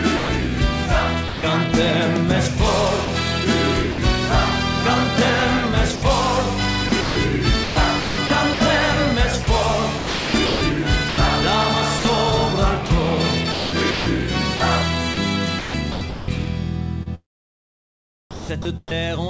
sur cette terre